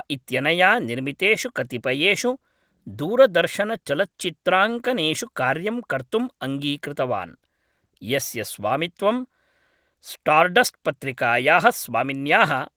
इत्यनया निर्मितेषु कतिपयेषु दूरदर्शनचलच्चित्राङ्कनेषु कार्यं कर्तुम् अङ्गीकृतवान्, यस्य स्वामित्वं स्टार्डस्ट् पत्रिकायाः स्वामिन्याः